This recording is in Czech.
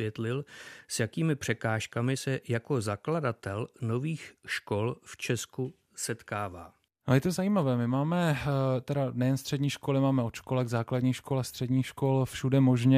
vysvětlil, s jakými překážkami se jako zakladatel nových škol v Česku setkává. Ale je to zajímavé, my máme eh, teda nejen střední školy, máme od školek, základní škola, střední škol všude možně